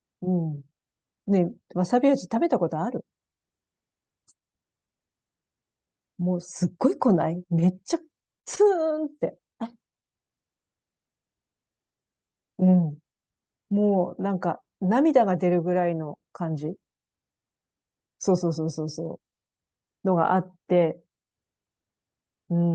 ーン。うん。ね、わさび味食べたことあるもう、すっごい来ないめっちゃツーンって。うん。もう、なんか、涙が出るぐらいの感じ。そうそうそうそうそう。のがあって、う